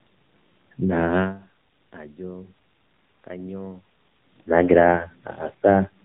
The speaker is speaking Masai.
naa ajo kanyioo nagira aasa